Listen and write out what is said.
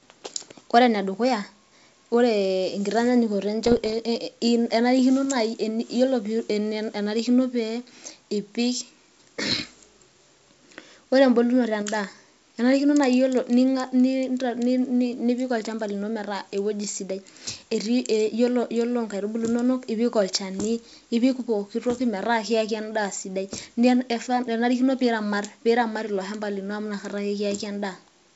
Kore ene dukuya, ee enkitanyukoto enarikino naaji pee ipik, ore embolunoto endaa nipik olchampa lino peyie eaku eweji sidai, iyiolo inkaitubulu inonok ipik olchani, nipik pooki toki metaa kiaki endaa sidai. Enarikino peyie iramat iloshamba lino amu inakata ake kiaki endaa.